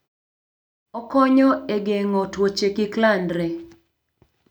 Okonyo e geng'o tuoche kik landre.